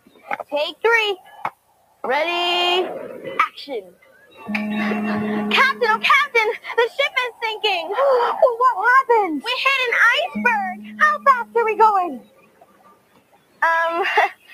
Take three. Ready, action. Captain, oh Captain, the ship is sinking. well, what happened? We hit an iceberg. How fast are we going? Um,